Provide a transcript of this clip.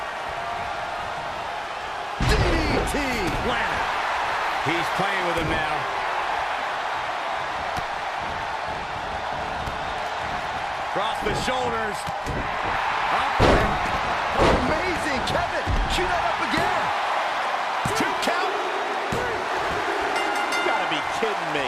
DDT landed. He's playing with him now. Cross the shoulders. Up. Amazing, Kevin. Shoot that up again. Two count. gotta be kidding me.